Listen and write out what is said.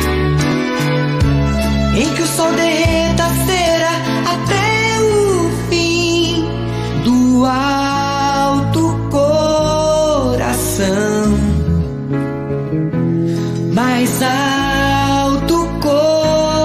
my side